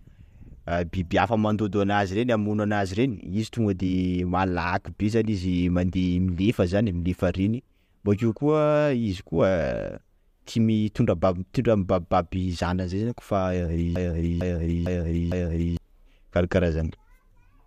biby hafa mandondo azy reny amono anazy reny, izy tonga de malaky be zany izy mandeha milefa zany milefa reny, bakeo koa izy koa tia mitondra mibaby tia mibabibaby zanany zay koafa karakarah zany.